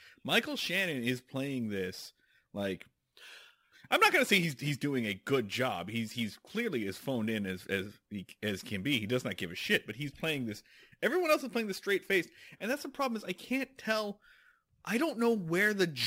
Michael Shannon is playing this like, I'm not going to say he's he's doing a good job. He's he's clearly as phoned in as as he, as can be. He does not give a shit, but he's playing this. Everyone else is playing the straight face, and that's the problem. Is I can't tell I don't know where the